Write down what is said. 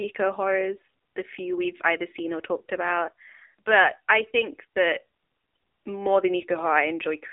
eco horrors, the few we've either seen or talked about. But I think that more than eco horror, I enjoy